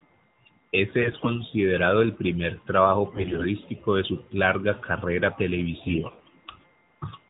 Ese es considerado el primer trabajo periodístico de su larga carrera televisiva.